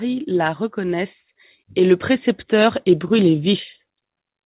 mari la reconnaissent, et le précepteur est brûlé vif.